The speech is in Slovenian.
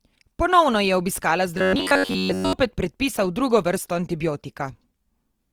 Ponovno je obiskala zdravnika, ki ji je zopet predpisal drugo vrsto antibiotika.